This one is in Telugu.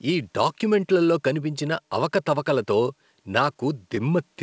ఈ డాక్యుమెంట్లలో కనిపించిన అవకతవకలతో నాకు దిమ్మ